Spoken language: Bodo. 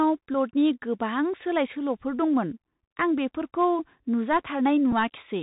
प्लटनि गोबां सोलाय सोल'फोर दंमोन। आं बेफोरखौ नुजाथारनाय नुआखिसै!